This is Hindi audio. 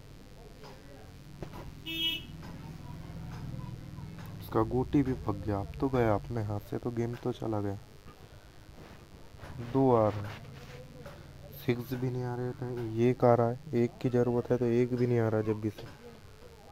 इसका गोटी भी फक गया अब तो गया अपने हाथ से तो गेम तो चला गया दो आ रहा है सिक्स भी नहीं आ रहे थे एक आ रहा है एक की ज़रूरत है तो एक भी नहीं आ रहा जब भी से